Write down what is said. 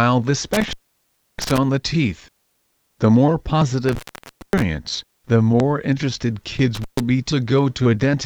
while the on the teeth the more positive experience, the more interested kids be to go to a